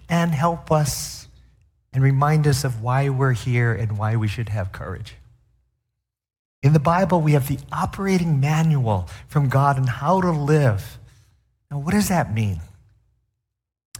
and help us and remind us of why we're here and why we should have courage. In the Bible, we have the operating manual from God on how to live. Now, what does that mean?